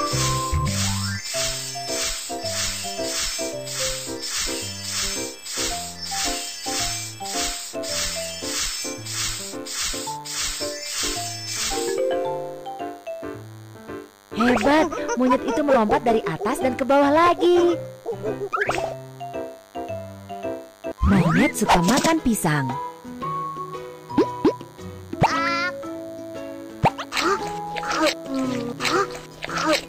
Hebat, monyet itu melompat dari atas dan ke bawah lagi. Monyet suka makan pisang.